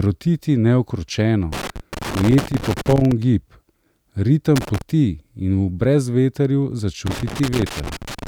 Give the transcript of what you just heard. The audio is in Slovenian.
Ukrotiti neukročeno, ujeti popoln gib, ritem poti in v brezvetrju začutiti veter.